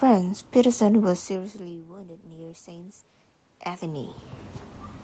France, Patterson was seriously wounded near Saint Etienne.